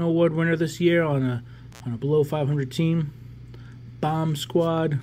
Award winner this year on a on a below 500 team. Bomb Squad.